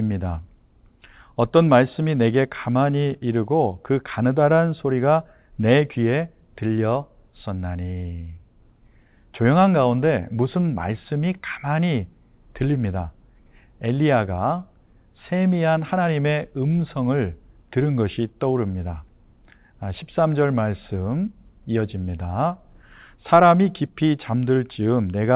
어떤 말씀이 내게 가만히 이르고 그 가느다란 소리가 내 귀에 들렸었나니. 조용한 가운데 무슨 말씀이 가만히 들립니다. 엘리야가 세미한 하나님의 음성을 들은 것이 떠오릅니다. 13절 아, 말씀 이어집니다. 사람이 깊이 잠들 즈음 내가